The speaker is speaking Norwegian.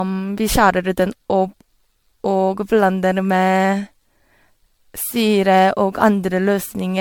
vi skjærer ut den og b og blander med syre og andre løsninger.